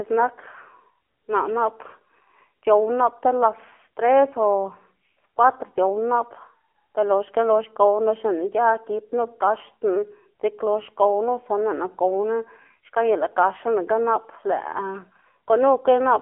Biꞌltsa nak naꞌ nap c̲h̲owná nap ti las tres o las kuatro c̲h̲owná nap axta loxga lox gowná nap lëꞌná gia gi nup gaxdná dziꞌk lox gowná, o sino gowná xka y lëꞌ gaxgalanága nap lëꞌ gunukga nap